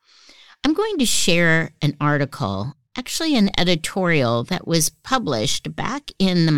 I'm going to share an article, actually, an editorial that was published back in the